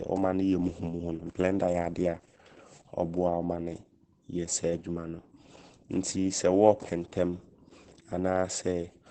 woma no yɛ muhumuhu no blender yɛ adea ɔboa wo ma ne yɛ saa adwuma no. Nti sɛ wɔɔpɛ ntɛm anaasɛ